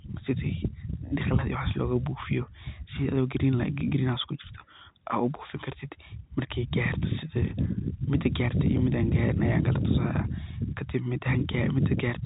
,sidhi diqladha iyo waxas loga bufiyo oo green house aa u bufin kartid markey garto kadib aa kadib mida garte iyo mida an garin ayan baraya